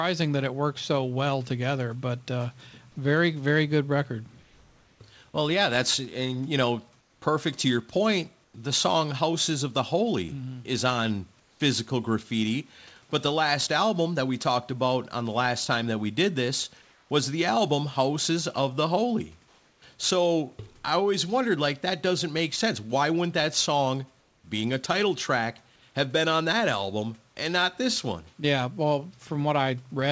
surprising that it works so well together. But uh, very, very good record. Well, yeah, that's and you know, perfect to your point. The song "Houses of the Holy" mm-hmm. is on physical graffiti, but the last album that we talked about on the last time that we did this was the album "Houses of the Holy." So I always wondered, like, that doesn't make sense. Why wouldn't that song, being a title track, have been on that album and not this one. Yeah, well, from what I read,